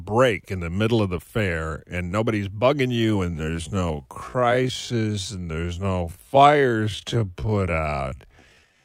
break in the middle of the fair and nobody's bugging you and there's no crisis and there's no fires to put out